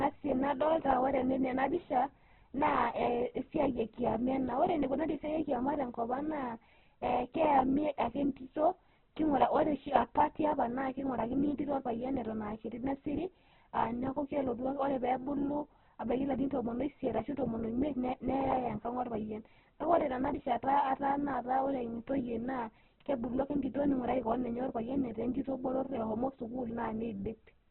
ena siai nadoolta tena pisha ,naa esiai ekiama ena. ore eneikunari esiai ekiama tenkop ang naa, keyami ake entito, ore oshi apa tiapa, kungurakini entito orpayian eton aakiti nesiri, neeku ore pee ebulu, ebaiki ilarin tomon oisiet arashu ilarin tomon oimiet, neyae enkang orpayian. kake ore tenarishata ore taa kebulu ake ntito ning'uraki kewon orpayian eshomo sukuul naa neidip.